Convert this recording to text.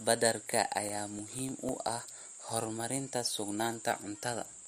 badarka ayaa muhiim u ah horumarinta sugnaanta cuntada.